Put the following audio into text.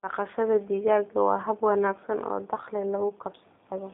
Dhaqashada digaaga waa hab wanaagsan oo dakhli lagu kasbado.